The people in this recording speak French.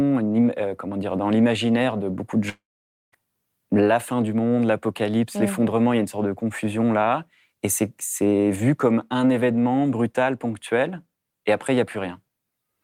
comment dire, dans l'imaginaire de beaucoup de la fin du monde, l'apocalypse, mm. l'effondrement, il y a une sorte de confusion là, et c'est vu comme un événement brutal, ponctuel et après, il n'y a plus rien.